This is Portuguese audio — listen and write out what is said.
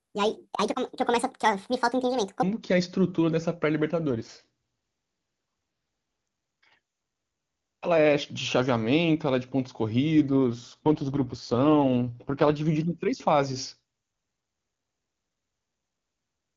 E aí, é aí que eu, come- que eu começo, a- que ó, me falta um entendimento. Como que é a estrutura dessa pré-Libertadores? Ela é de chaveamento, ela é de pontos corridos, quantos grupos são? Porque ela é dividida em três fases.